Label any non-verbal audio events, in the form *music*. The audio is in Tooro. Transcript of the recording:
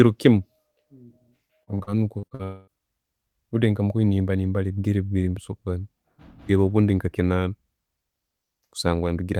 kimu, *unintelligible* obundi nemba nembara ebigere bibiri, obundi nka'kinaana, kusangwa ndugire